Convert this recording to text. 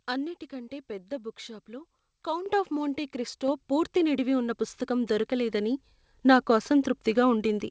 అన్నిటికంటే పెద్ద బుక్ షాపులో "కౌంట్ ఆఫ్ మోంటే క్రిస్టో" పూర్తి నిడివి ఉన్న పుస్తకం దొరకలేదని నాకు అసంతృప్తిగా ఉండింది.